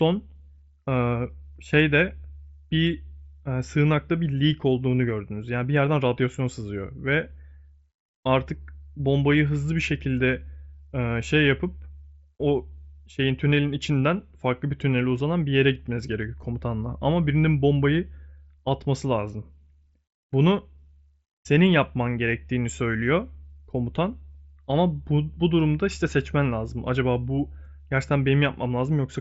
son e, şeyde bir e, sığınakta bir leak olduğunu gördünüz. Yani bir yerden radyasyon sızıyor ve artık bombayı hızlı bir şekilde e, şey yapıp o şeyin tünelin içinden farklı bir tünele uzanan bir yere gitmeniz gerekiyor komutanla. Ama birinin bombayı atması lazım. Bunu senin yapman gerektiğini söylüyor komutan. Ama bu, bu durumda işte seçmen lazım. Acaba bu gerçekten benim yapmam lazım yoksa